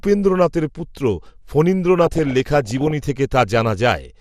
উপেন্দ্রনাথের পুত্র ফণীন্দ্রনাথের লেখা জীবনী থেকে তা জানা যায়